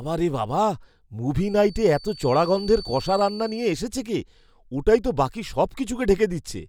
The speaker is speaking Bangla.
বাবা রে বাবা, মুভি নাইটে এত চড়া গন্ধের কষা রান্না নিয়ে এসেছে কে? ওটাই তো বাকি সবকিছুকে ঢেকে দিচ্ছে।